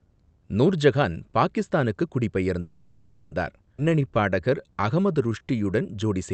நூர் ஜஹான் பாகிஸ்தானுக்குக் குடிபெயர்ந்தார், பின்னணிப் பாடகர் அகமது ருஷ்டியுடன் ஜோடி